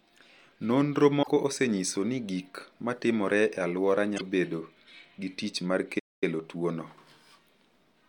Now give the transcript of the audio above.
Nonro moko osenyiso ni gik ma timore e alwora nyalo bedo gi tich mar kelo tuwono.